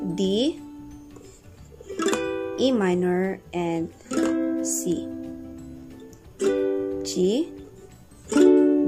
D, E minor, and C. G, D,